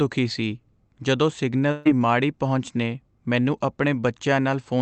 ਦੁਖੀ ਸੀ ਜਦੋਂ ਸਿਗਨਲ ਦੀ ਮਾੜੀ ਪਹੁੰਚ ਨੇ ਮੈਨੂੰ ਆਪਣੇ ਬੱਚਿਆਂ ਨਾਲ ਫੋਨ